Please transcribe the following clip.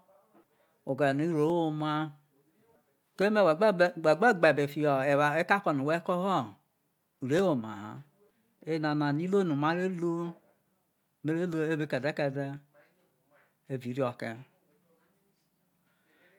fio oghere no iro woma keme whe gbe gbe ebe fio ewa eka ko no whe ko ha u re woma ha enana yo iruo no ma re lu mere la evao kede kede evao irioke